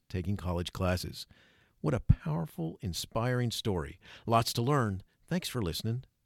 taking college classes. What a powerful, inspiring story. Lots to learn. Thanks for listening.